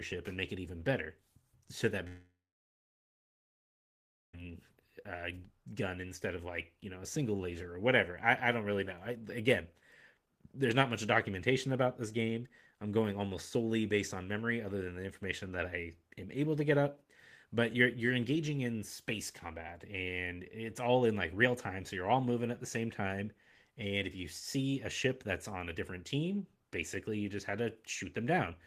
ship and make it even better so that wielding uh, gun instead of like you know a single laser or whatever. I, I don't really know. I, again, there's not much documentation about this game. I'm going almost solely based on memory, other than the information that I am able to get up. But you're you're engaging in space combat, and it's all in like real time, so you're all moving at the same time. And if you see a ship that's on a different team, basically you just had to shoot them down